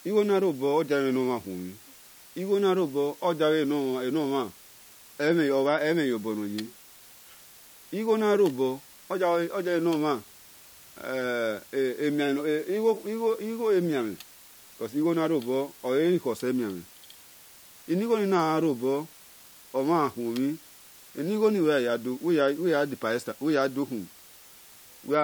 igho na robor odiawel enomhan khuomhin igho narobor odiawel eno- mhan emhe iyobor nor ye igho na robor odia we enor mhan e igho emia mhen because igbo na ro bor ole-khor se- emiamhen enighoni nagha robor omhan gha khuonmhin enigho ni wiya du- kumu wel gha du khu wel